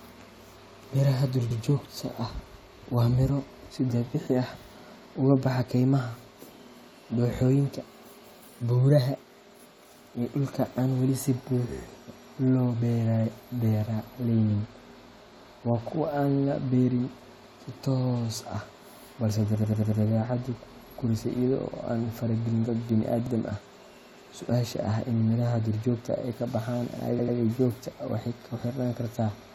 Miraha duurjoogta ah waa miro si dabiici ah ugu baxa keymaha, dooxooyinka, buuraha iyo dhulka aan weli si buuxda loo beeraleynin. Waa kuwo aan la beerin si toos ah balse ay dabeecaddu u korisay iyada oo aan faragelin dad bini’aadam ah. Su’aasha ah in miraha duurjoogta ah ay ka baxaan aagga aad joogto waxay ku xirnaan kartaa